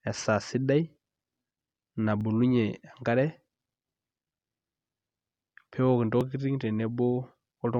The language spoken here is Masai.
esaa sidai nabolunyie enkare pee eok intokitin tenebo